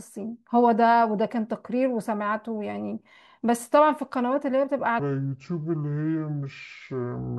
الصين هو ده وده كان تقرير وسمعته يعني بس طبعا في القنوات اللي هي بتبقى على يوتيوب اللي هي مش مش